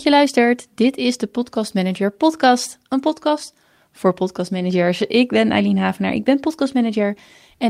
je luistert. Dit is de Podcast Manager Podcast. Een podcast voor podcastmanagers. Ik ben Eileen Havenaar, ik ben podcastmanager en